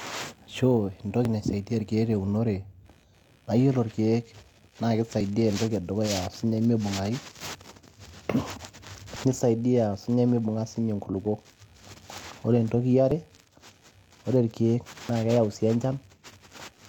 ashu entoki naisaidia irkiek teunore, naa iyiolo irkiek kisaidia entoki edukuya osunyai mibungayu, nisaidia osinyai mibunga sinye nkulupuok. ore eniare , oore irkieek naa keyau sii enchan,